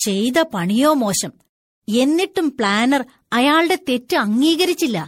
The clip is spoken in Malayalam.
ചെയ്ത പണിയോ മോശം. എന്നിട്ടും പ്ലാനർ അയാള്‍ടെ തെറ്റ് അംഗീകരിച്ചില്ല.